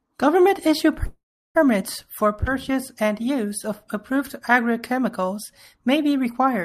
Government-issued permits for purchase and use of approved agrichemicals may be required.